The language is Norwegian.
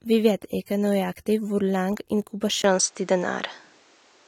Vi vet ikke nøyaktig hvor lang inkubasjonstiden er.